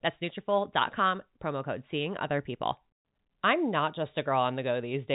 That's Nutrafol.com, promo code Seeing Other People. I'm not just a girl on the go these